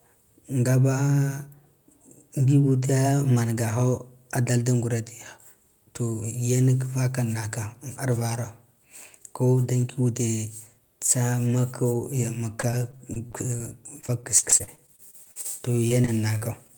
ngaba ngig udaa kiɗgaho a dalda ngura diha to yanka vakan naka an avraro ko da ngig ude tsa makko ya maka vak kass kasse to yenan naka